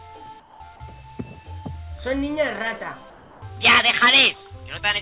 Son de rata. ¡Ya, déjales! Que no te han